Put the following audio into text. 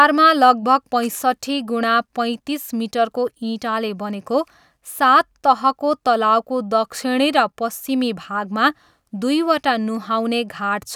आकारमा लगभग पैँसट्ठी गुणा पैँतिस मिटरको इँटाले बनेको सात तहको तलाउको दक्षिणी र पश्चिमी भागमा दुईवटा नुहाउने घाट